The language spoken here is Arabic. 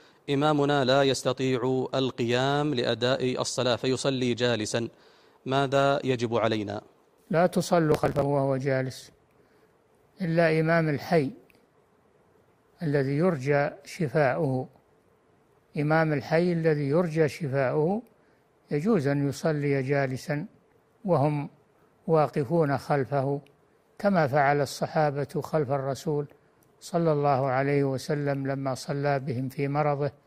إمامنا لا يستطيع القيام لأداء الصلاة فيصلي جالسا ماذا يجب علينا؟ لا تصلوا خلفه وهو جالس إلا إمام الحي الذي يرجى شفاؤه إمام الحي الذي يرجى شفاؤه يجوز أن يصلي جالسا وهم واقفون خلفه كما فعل الصحابة خلف الرسول صلى الله عليه وسلم لما صلى بهم في مرضه